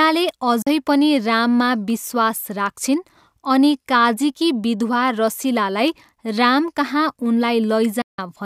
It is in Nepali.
अझै पनि राममा विश्वास राख्छिन् अनि काजीकी विधवा रसिलालाई रामकहाँ उनलाई लैजान